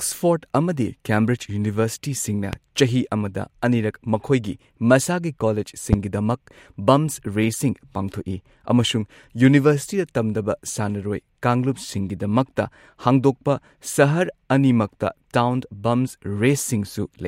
Oxford ꯑꯃꯗꯤ Cambridge ꯌꯨꯅꯤꯚꯔꯁꯤꯇꯤꯁꯤꯡꯅ ꯆꯍꯤ ꯑꯃꯗ ꯑꯅꯤꯔꯛ ꯃꯈꯣꯏꯒꯤ ꯃꯁꯥꯒꯤ ꯀꯣꯂꯦꯖꯁꯤꯡꯒꯤꯗꯃꯛ ꯕꯝꯞꯁ ꯔꯦꯁꯁꯤꯡ ꯄꯥꯡꯊꯣꯛꯏ꯫ ꯑꯃꯁꯨꯡ ꯌꯨꯅꯤꯚꯔꯁꯤꯇꯤꯗ ꯇꯝꯗꯕ ꯁꯥꯟꯅꯔꯣꯏ ꯀꯥꯡꯂꯨꯞꯁꯤꯡꯒꯤꯗꯃꯛꯇ ꯍꯥꯡꯗꯣꯛꯄ ꯁꯍꯔ ꯑꯅꯤꯃꯛꯇ ꯇꯥꯎꯟ ꯕꯝꯞꯁ ꯔꯦꯁꯁꯤꯡꯁꯨ